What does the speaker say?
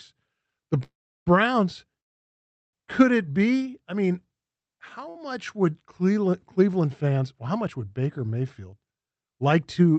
The Browns, could it be? I mean, how much would Cleveland, Cleveland fans, well, how much would Baker Mayfield like to,